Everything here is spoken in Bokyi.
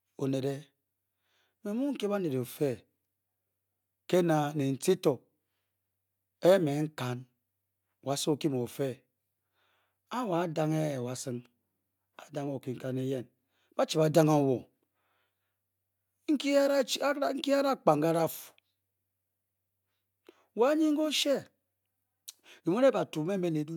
onet Me mu n-kya banet ofe ke na nenci to a me n-kan washing o-kye me to ofe a wo a-dange washing a-dange okinkan ba-chi ba-dange o wo to Nkyi adakpang nke adafu wa nyin ke oshe byimu ne batu mbe mbe ne eduu